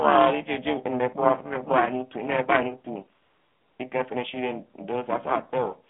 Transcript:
etu ah ire inep dene gba akaya ku aye gama euia kpa kpor-kpork ago ari eteme ge imia yio kareh ari ibiare ouen nni igaha aremma ouen enwe, ashineh oseh irem iuai kpor- kpork abbe afom mma but eremi afom mma, afu ikere nne nga fu shi ouen aka bina kpor- kpork attene ishine utu bre-bre iyio wor ke ntage aku ku go ojoi anor agwad ashi wor nufu shage nni pipi- ra- idong arear nne adot wor gba agam nwor nne aje usu-sor aka adot, ke ntack abbeh affe amang meh aje ususor, mmeh usu-sor aje enwe abbeh ifu igbi itat ke ntack ifu ika wor uchi mege asai aye onor idagi, ifu ikiba wor ushi meh owi